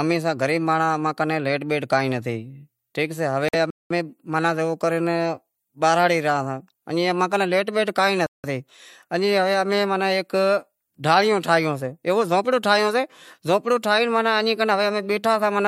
امیں ساں گریب مانڑاں امیں کنیں لیٹ بیٹ کائی نتھی، ہوے امیں زیوو کر بہراڑی را ساں ایئں امیں کن لیٹ بیٹ کائی نتھی انج امی ہیک ڈھانڑیوں ٹھایوں سیں کیووں زونپڑیوں ٹھائیوں سیں زونپیوں ٹھائے ایں امیں بیٹھا ہتا